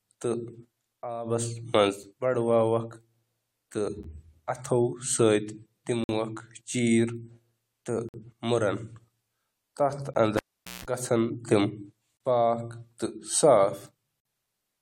خٲطرٕ چُھ ہموار روزان۔